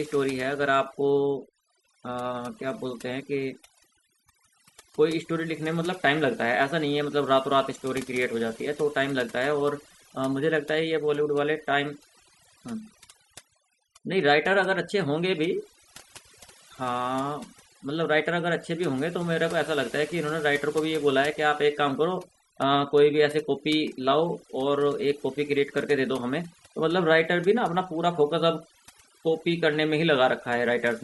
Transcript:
story है अगर आपको अ, क्या बोलते हैं कि कोई स्टोरी लिखने में मतलब टाइम लगता है ऐसा नहीं है मतलब रातों रात स्टोरी क्रिएट हो जाती है तो टाइम लगता है और अ, मुझे लगता है ये बॉलीवुड वाले टाइम नहीं राइटर अगर अच्छे होंगे भी हाँ मतलब राइटर अगर अच्छे भी होंगे तो मेरे को ऐसा लगता है कि इन्होंने राइटर को भी ये बोला है कि आप एक काम करो अ, कोई भी ऐसे कॉपी लाओ और एक कॉपी क्रिएट करके दे दो हमें तो मतलब राइटर भी ना अपना पूरा फोकस अब कॉपी करने में ही लगा रखा है राइटर्स